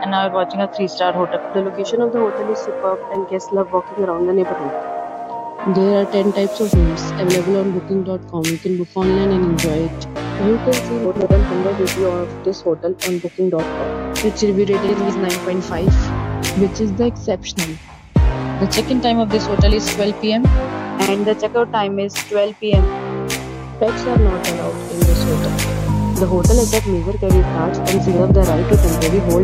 and now we're watching a 3-star hotel. The location of the hotel is superb and guests love walking around the neighborhood. There are 10 types of rooms available on booking.com. You can book online and enjoy it. You can see more than 100 reviews of this hotel on booking.com. Its review rating is 9.5 which is the exceptional. The check-in time of this hotel is 12 pm and the checkout time is 12 pm. Pets are not allowed in this hotel. The hotel accepts major credit cards and reserves the right to temporarily hold